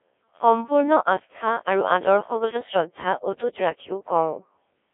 সম্পূৰ্ণ আস্থা আৰু আদৰ্শগত শ্ৰদ্ধা অটুট ৰাখিও কওঁ